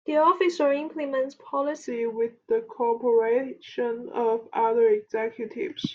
The officer implements policy with the cooperation of other executives.